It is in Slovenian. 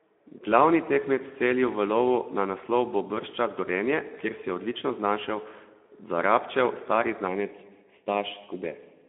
Glavni tekmec Celju v lovu na naslov bo bržčas Gorenje, kjer se je odlično znašel Zarabčev stari znanec Staš Skube.